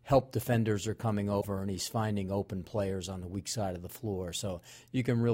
help defenders are coming over and he's finding open players on the weak side of the floor. So you can